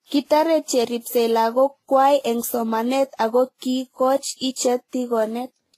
Kitaret cheripsei lakok kwai eng' somanet ako kiikoch ichet tigonet